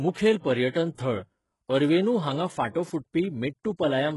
मुखेल पर्यटन थळ, अरवेनू हांगा फांटो फुटपी मेट्टुपलायम